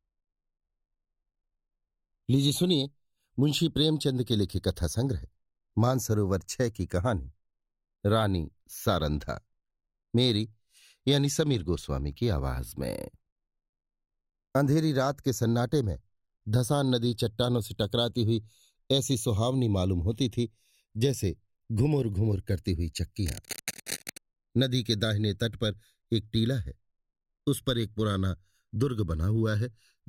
लीजिए सुनिए मुंशी प्रेमचंद के लिखे कथा संग्रह मानसरोवर छह की कहानी रानी सारंधा मेरी यानी समीर गोस्वामी की आवाज में अंधेरी रात के सन्नाटे में धसान नदी चट्टानों से टकराती हुई ऐसी सुहावनी मालूम होती थी जैसे घुमुर घुमुर करती हुई चक्कियां नदी के दाहिने तट पर एक टीला है उस पर एक पुराना दुर्ग बना हुआ है